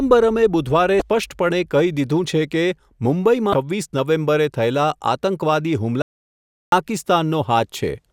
ચિદમ્બરમે બુધવારે સ્પષ્ટપણે કહી દીધું છે કે, મુંબઈમાં છવ્વીસ નવેમ્બરે થયેલા, આતંકવાદી હુમલામાં પાકિસ્તાનનો હાથ છે.